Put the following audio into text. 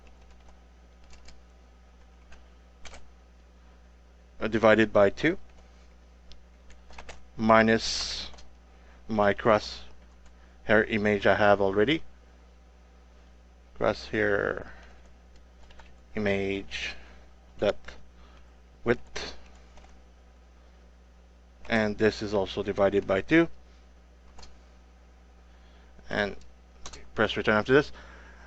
uh, divided by 2 minus my crosshair image I have already crosshair image dot width and this is also divided by 2 and press return after this